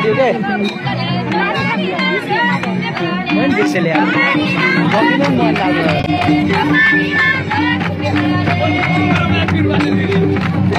nato त्यसैले